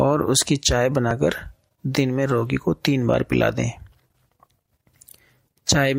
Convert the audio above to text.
और उसकी चाय बनाकर दिन में रोगी को तीन बार पिला दें चाय